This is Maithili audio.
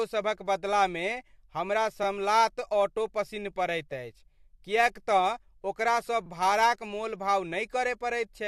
ऑटोसभक बदलामे हमरा समलात ऑटो पसिन्न पड़ैत अछि किएक तँ ओकरासँ भाड़ा क मोलभाव नहि करय पड़ैत